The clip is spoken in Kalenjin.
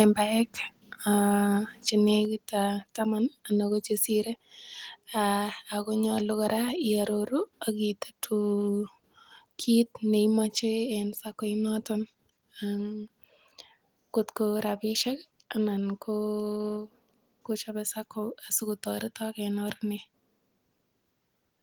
membaek che negit taman anan ko chesire ago nyolu kora iaroru ak itetu kit neimoche en SACCO inoto kotko rabishek anan ko kochope SACCO asikotoretok en or nee?